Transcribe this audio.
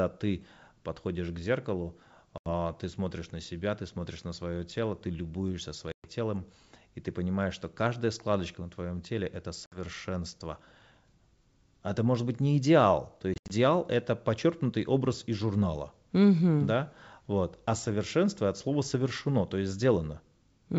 ты подходишь к зеркалу, а, ты смотришь на себя, ты смотришь на свое тело, ты любуешься своим телом, и ты понимаешь, что каждая складочка на твоем теле это совершенство. А это может быть не идеал. То есть идеал — это подчеркнутый образ из журнала. Угу. Да? Вот. А совершенство от слова «совершено», то есть сделано.